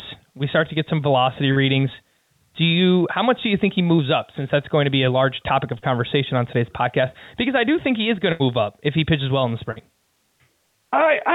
we start to get some velocity readings. Do you how much do you think he moves up since that's going to be a large topic of conversation on today's podcast? Because I do think he is going to move up if he pitches well in the spring. I I